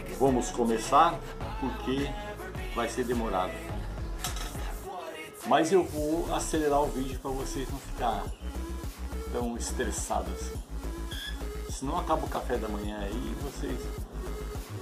Vamos começar porque vai ser demorado. Mas eu vou acelerar o vídeo para vocês não ficar tão estressados assim. Se não acaba o café da manhã aí, vocês